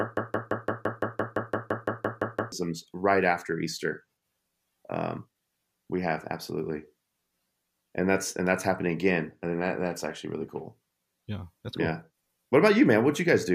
baptisms right after Easter. Um, we have absolutely, and that's and that's happening again, and that that's actually really cool. Yeah, that's cool. yeah. What about you, man? What you guys